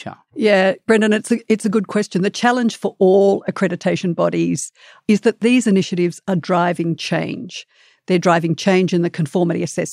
Yeah, Brendan, it's a, it's a good question. The challenge for all accreditation bodies is that these initiatives are driving change. They're driving change in the conformity assessment